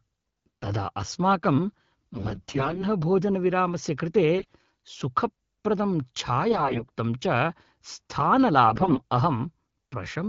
तदा अस्माकं मध्याह्नभोजनविरामस्य कृते सुखप्रदं छायायुक्तं च स्थानलाभम् अहं